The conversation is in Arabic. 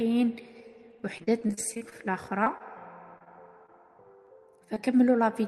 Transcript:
وحدة تنسيك في الاخرى فكملوا لا